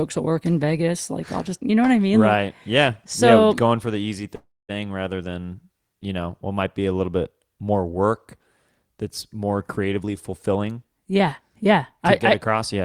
will work in Vegas. Like I'll just, you know what I mean? Right. Like, yeah. So yeah, going for the easy thing rather than, you know, what might be a little bit more work that's more creatively fulfilling. Yeah. Yeah. To I, get I, across. Yeah.